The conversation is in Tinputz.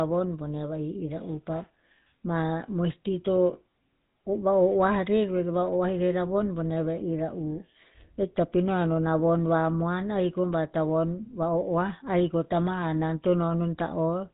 von boneh va'i era'u pa mamoi ti va o- oah irer veh va o- oah irer a von boneh va era'u. Ikto pino anon a von va moan, ahik o ba tavon va o- oah, ahik o ta ma hanan to nonon ta'or.